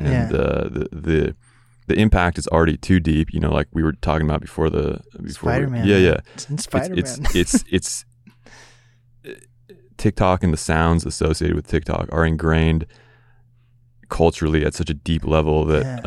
and yeah. the, the, the the impact is already too deep. You know, like we were talking about before the before Spider Man. Yeah, yeah. It's Spider Man. It's it's, it's, it's uh, TikTok and the sounds associated with TikTok are ingrained culturally at such a deep level that yeah.